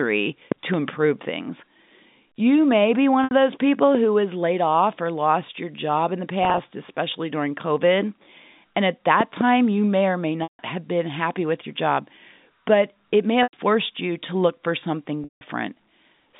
to improve things? You may be one of those people who was laid off or lost your job in the past, especially during COVID. And at that time, you may or may not have been happy with your job. But it may have forced you to look for something different. So